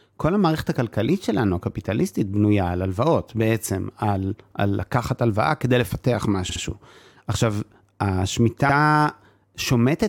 כל המערכת הכלכלית שלנו, הקפיטליסטית, בנויה על הלוואות, בעצם, על, על לקחת הלוואה כדי לפתח משהו. עכשיו, השמיטה שומטת